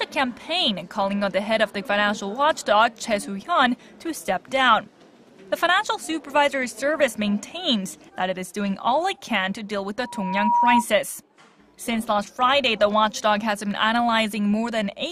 a campaign calling on the head of the financial watchdog, Choi Soo-hyun, to step down. The Financial Supervisory Service maintains that it is doing all it can to deal with the Tongyang crisis. Since last Friday, the watchdog has been analyzing more than